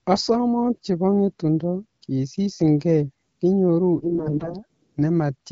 Osomok chebo ng'etundo kesisingee, kinyoru imanda en ne matyan